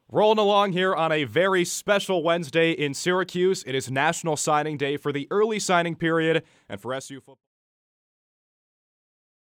Rolling along here on a very special Wednesday in Syracuse. It is National Signing Day for the early signing period, and for SU football, plenty of commits are rolling in.